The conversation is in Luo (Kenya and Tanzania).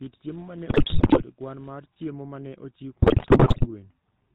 kit chiemo ma ne ochiw kod kwan mar chiemo ma ne ochiw kod tho mar gwen.